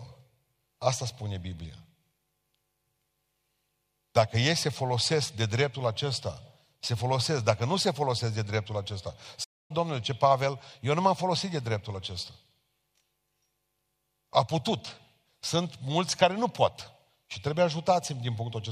Asta spune Biblia. Dacă ei se folosesc de dreptul acesta, se folosesc. Dacă nu se folosesc de dreptul acesta, Domnului, ce Pavel, eu nu m-am folosit de dreptul acesta. A putut, sunt mulți care nu pot. Și trebuie ajutați din punctul acesta